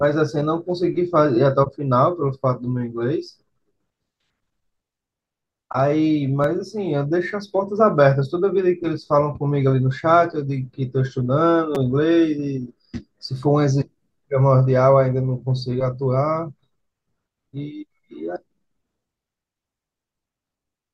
mas assim, não consegui fazer até o final, pelo fato do meu inglês. Aí, mas assim, eu deixo as portas abertas. Toda vida que eles falam comigo ali no chat, eu digo que estou estudando inglês, e se for um exercício primordial, ainda não consigo atuar, e